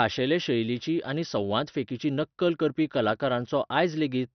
खाशेले शैलिची आनी संवादफेकीची नक्कल करपी कलाकारांचो आयज लेगीत,